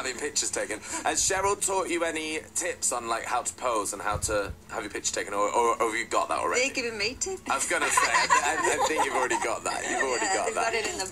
pictures taken. Has Cheryl taught you any tips on like how to pose and how to have your picture taken, or, or, or have you got that already? They're giving me tips. I was gonna say. I, I, think you've already got that. You've already yeah, got that. Got it in the